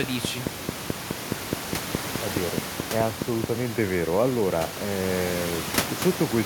dici? È vero, è assolutamente vero. Allora, eh, sotto questo